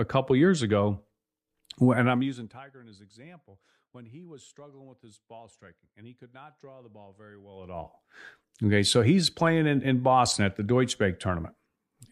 a couple years ago and I'm using Tiger in his example, when he was struggling with his ball striking and he could not draw the ball very well at all. Okay, so he's playing in, in Boston at the Deutsche Bank tournament.